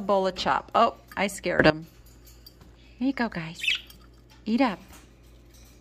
bowl of chop. Oh, I scared them. Here you go, guys. Eat up.